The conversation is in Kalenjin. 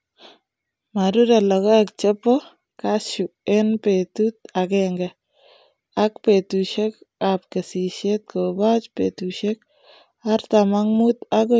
Ma rurei logoek che bo kasyu eng' peetuut agenge, ak peetuusyegap kesisyet kobooch peetuusyek artam ak muut agoi